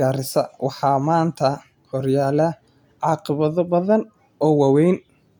Garissa waxaa maanta horyaala caqabado badan oo waaweyn.